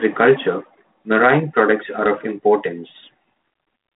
agriculture, marine products are of importance.